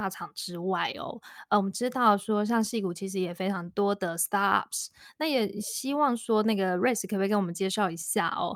厂之外哦，呃，我们知道说，像戏谷其实也非常多的 startups。那也希望说，那个 Race 可不可以跟我们介绍一下哦？